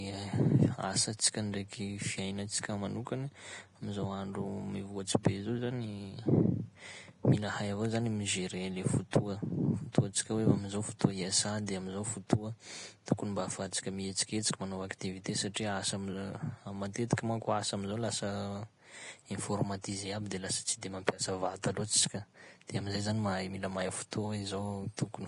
asantsika ndraiky fianantsika manokana am'zao andro mivoatsy be zao zany: mila hay avao zany mi-gérer le fotoa, fotoantsika hoe amizao fotoa iasa, de amizao fotoa tokony mba afahantsika mihetsiketsiky manao activité satria asa a- matetiky manko asa amizao lasa informatisé aby de lasa tsy de mampiasa vata loatsy isika, de am'zay zany mahay- mila mahay fotoa hoe zao tokony